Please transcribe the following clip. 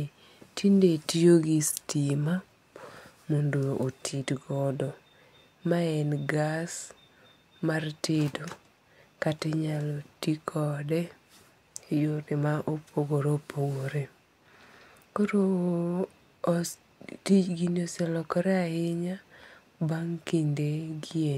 tinde tiyo gi stima mondo oted godo, mae en gas mar tedo kata inyal ti kode e yore ma opogore opogore, koro os tijni oselokore ainya bang' kinde gi